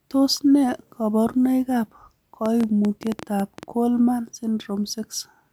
Tos nee koborunoikab koimutietab Kallmann syndrome 6?